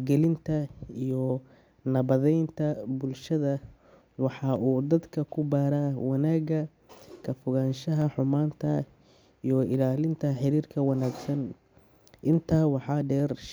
wacyigelinta iyo nabadaynta bulshada. Waxa uu dadka ku baraa wanaagga, ka fogaanshaha xumaanta iyo ilaalinta xiriirka wanaagsan. Intaa waxaa dheer,